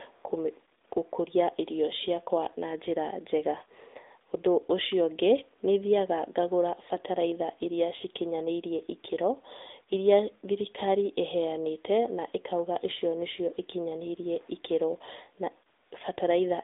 gũkũria irio ciakwa na njĩra njega, ũndũ ũcio ũngĩ nĩ thiaga ngagũra bataraitha iria cikinyanĩirie ikĩro, iria thirikari iheanĩte na ĩkauga icio nĩcio cikinyanĩirie ikĩro, na bataraitha